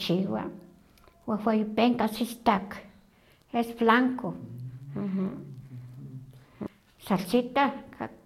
mochiwa, wehweyi penkas istak, es blanco, salsita ka